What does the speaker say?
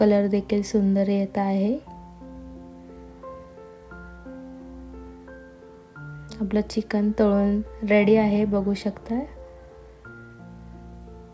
colour देखील सुंदर येत आहे आपलं चिकन तळून रेडी आहे बघू शकता